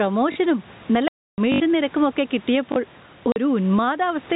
പ്രൊമോഷനും നല്ല കമ്മീഷൻ നിരക്കും ഒക്കെ കിട്ടിയപ്പോൾ ഒരു ഉന്മാദാവസ്ഥയിലായിരുന്നു